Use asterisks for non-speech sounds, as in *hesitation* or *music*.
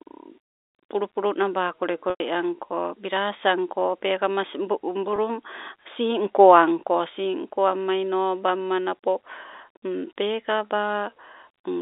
pulu pulu naba kole kole anko, bilas anko peekamas, bu brun, singko anko, singko amma ino bamma napa peekaba *hesitation*